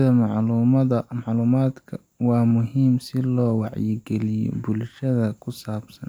macluumaadka waa muhiim si loo wacyigeliyo bulshada ku saabsan